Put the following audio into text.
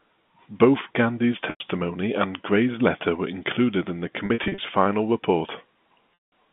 Both Gandy's testimony and Gray's letter were included in the committee's final report.